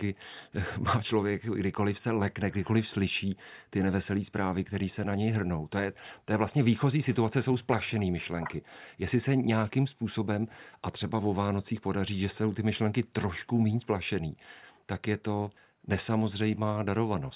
eh, má člověk, kdykoliv se lekne, kdykoliv slyší ty neveselé zprávy, které se na něj hrnou. To je, to je vlastně výchozí situace, jsou splašený myšlenky. Jestli se nějakým způsobem a třeba vo Vánocích podaří, že jsou ty myšlenky trošku méně splašený, tak je to nesamozřejmá darovanost.